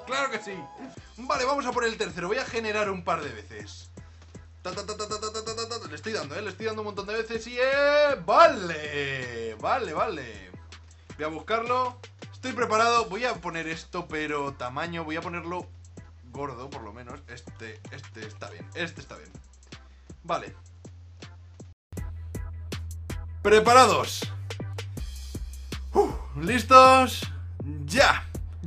claro que sí. Vale, vamos a por el tercero. Voy a generar un par de veces. le estoy dando, ¿eh? Le estoy dando un montón de veces y... ¡Eh! ¡Vale! Vale, vale. Voy a buscarlo. Estoy preparado, voy a poner esto, pero tamaño, voy a ponerlo gordo, por lo menos. Este, este está bien, este está bien. Vale. ¿Preparados? Uh, ¿Listos? ¡Ya!